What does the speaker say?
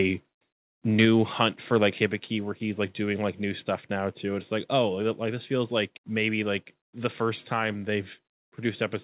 a new hunt for like hibiki where he's like doing like new stuff now too it's like oh like this feels like maybe like the first time they've produced